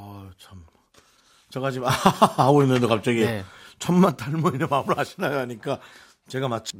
어 참. 제가 지금 하고 있는데 갑자기 네. 천만 탈모인의 마음을 아시나요 하니까 제가 마치